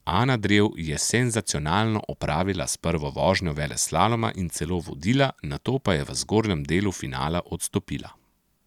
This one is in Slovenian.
Ana Drev je senzacionalno opravila s prvo vožnjo veleslaloma in celo vodila, nato pa je v zgornjem delu finala odstopila.